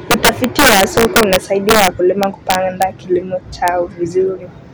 Utafiti wa soko unasaidia wakulima kupanga kilimo chao vizuri.